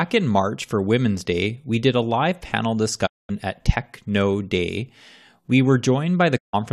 in March for Women's Day, we did a live panel discussion at TechKnowDay. We were joined by the conference